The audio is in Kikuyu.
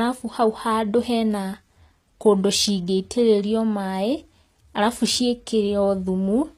arabũ haũ handũ hena kũndũ cingĩitĩrĩrio maĩ, arabũ ciĩkĩrwo thũmũ